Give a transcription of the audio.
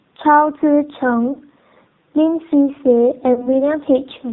Chao Tzee Cheng Lim Swee Say and William H